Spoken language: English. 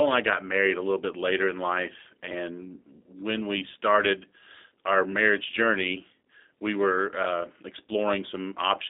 and I got married a little bit later in life. And when we started our marriage journey, we were uh, exploring some options